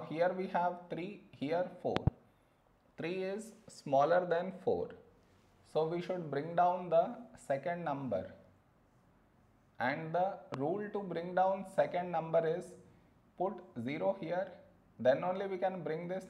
here we have 3, here 4. 3 is smaller than 4. So we should bring down the second number. And the rule to bring down second number is put 0 here then only we can bring this